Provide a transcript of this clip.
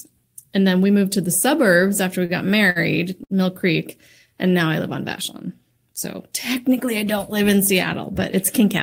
And then we moved to the suburbs after we got married, Mill Creek, and now I live on Vashon. So technically, I don't live in Seattle, but it's King